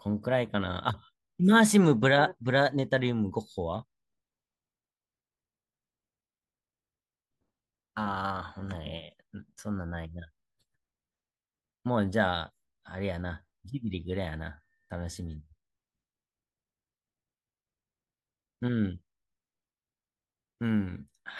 こんくらいかな。あ、マーシムブラ、ブラネタリウム5個はああー、ほんならええそんなんないな。もうじゃあ、あれやな。ジブリぐらいやな。楽しみ。うん。うん。